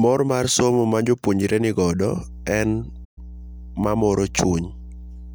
'Mor mar somo majopuonjre nigodo ne en mamoro chuny'